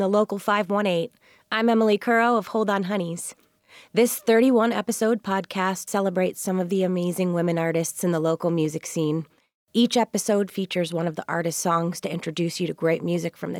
the local 518. I'm Emily Curro of Hold On Honeys. This 31 episode podcast celebrates some of the amazing women artists in the local music scene. Each episode features one of the artist's songs to introduce you to great music from this